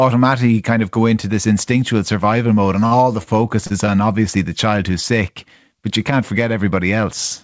automatically kind of go into this instinctual survival mode, and all the focus is on obviously the child who's sick, but you can't forget everybody else.